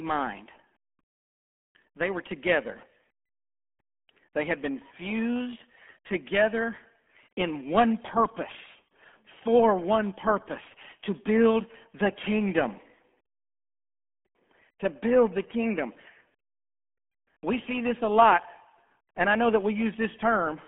mind. They were together. They had been fused together in one purpose, for one purpose to build the kingdom. To build the kingdom. We see this a lot, and I know that we use this term,